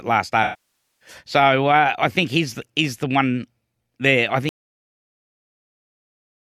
at last start So uh, I think he's the, he's the one there. I think